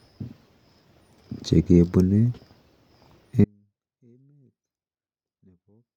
chikebune